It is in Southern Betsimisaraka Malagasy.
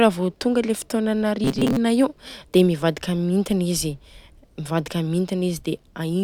ra vô tonga le fotônana rirignina io dia mivadika mintina izy. Mivadika mintina izy dia ai igny